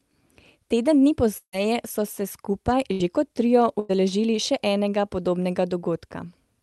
Teden dni pozneje so se skupaj, že kot trio, udeležili še enega podobnega dogodka.